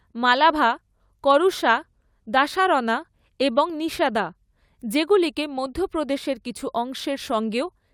মালাভা, করুশা, দাসারনা এবং নিশাদা যেগুলিকে মধ্যপ্রদেশের কিছু অংশের সঙ্গেও